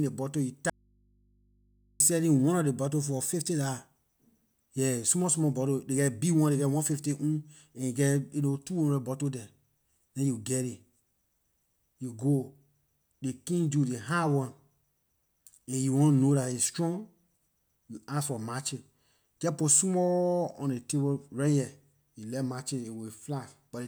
ley bottle he tie selling one lor ley bottle for fifty dar, yeah, small small bottle ley geh ley big one ley one fifty own and he geh two hundred bottle there then you get it you go ley kin juice ley high one if you want know dah aay strong you ask for matches jeh put small on ley table right here you light matches it will flash buh ley